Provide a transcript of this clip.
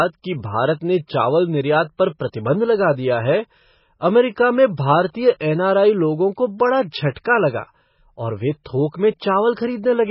कि भारत ने चावल निर्यात पर प्रतिबंध लगा दिया है, अमेरिका में भारतीय एन.आर.आई. लोगों को बड़ा झटका लगा और वे थोक में चावल खरीदने